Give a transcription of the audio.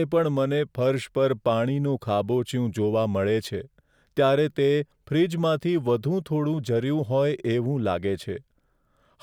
પણ મને ફર્શ પર પાણીનું ખાબોચિયું જોવા મળે છે, ત્યારે તે ફ્રિજમાંથી વધુ થોડું ઝર્યું હોય એવું લાગે છે.